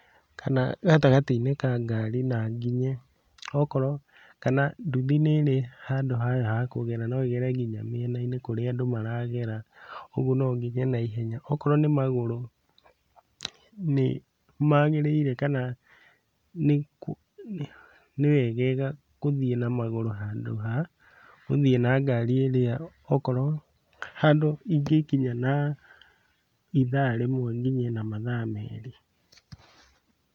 kana gatagatĩ-inĩ ka ngari na nginye. Okorwo kana nduthi nĩrĩ handũ hayo ha kũgera no ĩgere kinya mĩena-inĩ kũrĩa andũ maragera ũguo no nginye naiehenya. Okorwo nĩ magũrũ nĩmagĩrĩire kana nĩwegega gũthiĩ na magũrũ handũ ha gũthiĩ na ngari ĩrĩa okorwo handũ ingĩkinya na ithaa rĩmwe nginye na mathaa merĩ.